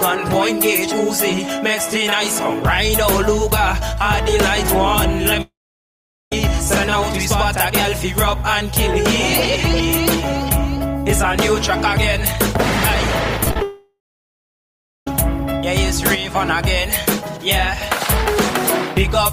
gun Point gauge Uzi, MAC-10 ice on Rhino, Luger, Hardy light one Let we Send out we spot a girl, fi rob and kill he It's a new track again Yeah, it's Raevon again. Yeah. Big up